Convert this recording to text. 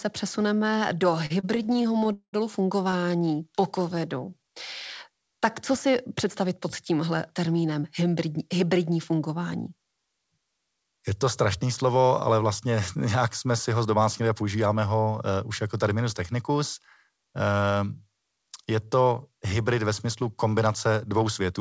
se přesuneme do hybridního modelu fungování po covidu. Tak co si představit pod tímhle termínem hybridní, hybridní fungování? Je to strašné slovo, ale vlastně nějak jsme si ho zdomácnili a používáme ho uh, už jako terminus technicus. Uh, je to hybrid ve smyslu kombinace dvou světů,